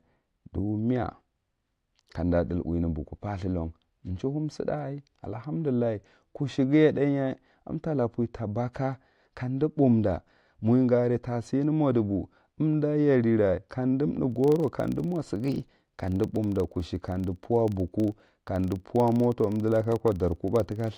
that ɗubow miga kamah thul uwine bokuw pathran lon, chuwsida ai allahamdullah, kushe giye thiaye kam to puye ta bakka kadi kbomda mowiga are ta sime modubuw, umda yariri kandi bounda kushe kamdu pure bokku kamdu pure motor unidu laka ko jar si tika thu